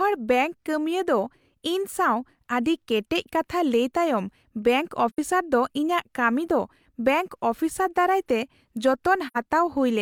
ᱦᱚᱲ ᱵᱮᱝᱠ ᱠᱟᱹᱢᱤᱭᱟᱹ ᱫᱚ ᱤᱧ ᱥᱟᱶ ᱟᱹᱰᱤ ᱠᱮᱴᱮᱡ ᱠᱟᱛᱷᱟ ᱞᱟᱹᱭ ᱛᱟᱭᱚᱢ ᱵᱮᱝᱠ ᱚᱯᱷᱤᱥᱟᱨ ᱫᱚ ᱤᱧᱟᱹᱜ ᱠᱟᱹᱢᱤ ᱫᱚ ᱵᱮᱝᱠ ᱚᱯᱷᱤᱥᱟᱨ ᱫᱟᱨᱟᱭᱛᱮ ᱡᱚᱛᱚᱱ ᱦᱟᱛᱟᱣ ᱦᱩᱭ